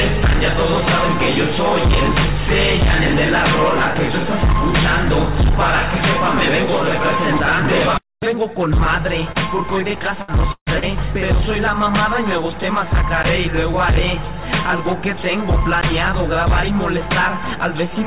están, ya todos saben que yo soy el Seyan, el de la rola que tú estás escuchando Para que se vengo con madre, porque hoy de casa no saldré, pero soy la mamada y nuevos temas sacaré y luego haré algo que tengo planeado, grabar y molestar al vecino